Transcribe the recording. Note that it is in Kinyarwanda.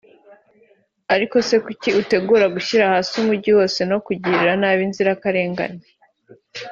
ariko se kuki utegura gushyira hasi Umujyi wose no kugirira nabi inzirakarengane